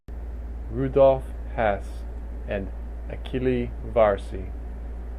Rudolf Hasse and Achille Varzi